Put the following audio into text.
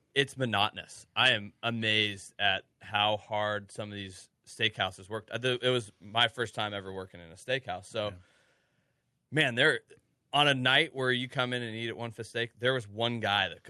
it's monotonous. I am amazed at how hard some of these steakhouses worked. Uh, it was my first time ever working in a steakhouse. So, yeah. man, there on a night where you come in and eat at one fifth steak, there was one guy that